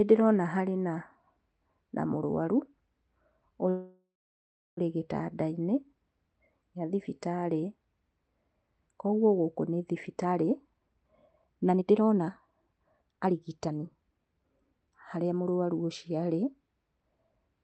nĩndĩrona harĩ na mũruaru ũrĩ gĩtanda-inĩ gĩa thibitarĩ, kwoguo gũkũ nĩ thibitarĩ, na nĩndĩrona arigitani harĩa mũruaru ũcio arĩ,